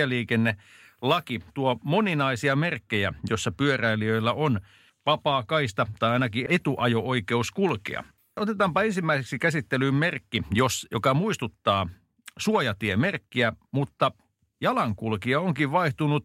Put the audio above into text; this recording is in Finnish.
laki tuo moninaisia merkkejä, jossa pyöräilijöillä on vapaa kaista tai ainakin etuajo-oikeus kulkea otetaanpa ensimmäiseksi käsittelyyn merkki, jos, joka muistuttaa suojatiemerkkiä, mutta jalankulkija onkin vaihtunut